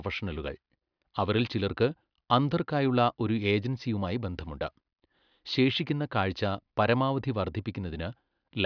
പ്രൊഫഷണലുകൾ, അവരിൽ ചിലർക്ക് അന്ധർക്കായുള്ള ഒരു ഏജൻസിയുമായി ബന്ധമുണ്ട്, ശേഷിക്കുന്ന കാഴ്ച പരമാവധി വർദ്ധിപ്പിക്കുന്നതിന്